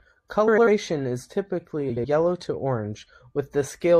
Coloration is typically a yellow to orange, with the scales